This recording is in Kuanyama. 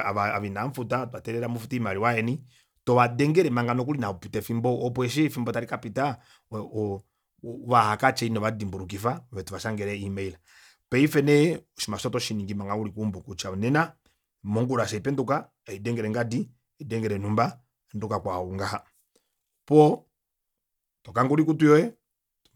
ava inamufuta otwa teelela mufute oimaliwa yeni tovadengele manga nokuli ina pupita efimbo opo eshi efimbo tali kapita o- o vahakatye inovadimbulukifa ove tova shangele ee email paife nee oshinima aasho oto shiningi manga uli keumbo kutya nena mongula eshi haipenduka ohaidengele ngadi ohaidengele numba onda yuka kwau ngaha opuwo tokangula oikutu yoye